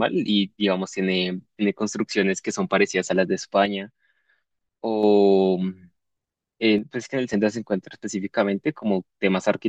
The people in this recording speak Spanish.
y, digamos, tiene, tiene construcciones que son parecidas a las de España, o, eh, pues que en el centro se encuentra específicamente como temas